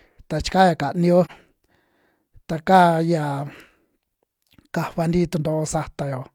ta chikaya kaniyo ta ya kaafa ntii tuntoo satayo,